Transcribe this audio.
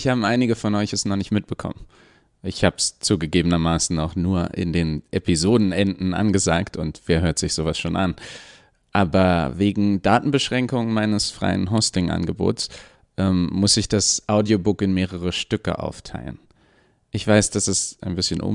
haben einige von euch es noch nicht mitbekommen. Ich habe es zugegebenermaßen auch nur in den Episodenenden angesagt und wer hört sich sowas schon an. Aber wegen Datenbeschränkungen meines freien Hosting-Angebots ähm, muss ich das Audiobook in mehrere Stücke aufteilen. Ich weiß, das ist ein bisschen